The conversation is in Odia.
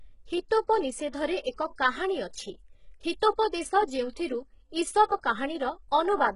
ହିତୋପନିଷେଧରେ ଏକ କାହାଣୀ ଅଛି, ' ହିତୋପଦେଶ' ଯେଉଁଥିରୁ ଈସପ କାହାଣୀର ଅନୁବାଦ